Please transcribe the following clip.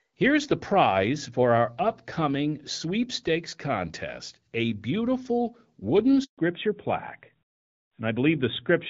here's the prize for our upcoming sweepstakes contest a beautiful wooden scripture plaque. And I believe the scripture